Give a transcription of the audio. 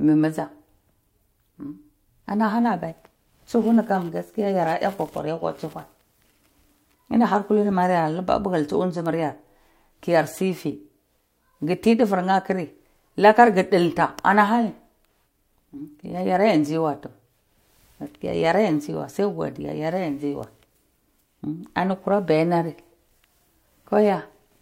mimiza anahani abai tsuhni kun yara a kokari kwa, nii harkuhni yara loka bikili untsum yar kayar sofi ku ta duki kr ku dilta ane hani mai yara ziwa, yara ziwa sai godiya yara ziwa ani kure baarire ko ya,